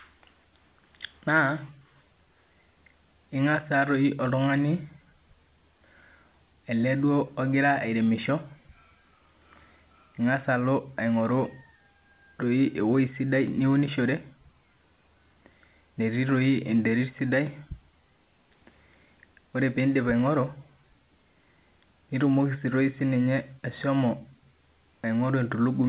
naa eng'as taadoi oltung'ani ele duo ogira airemisho eng'as alo aing'oru ewueji sidai niunishore nemetii enterit sidai ore pidip aing'oru nitomoki doi ashomo aing'oru entulugumu